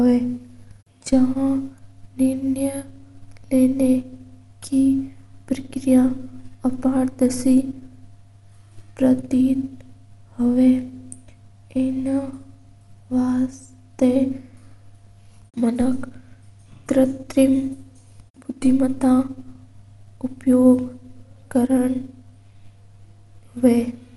अप्रीज़िंग होवे है।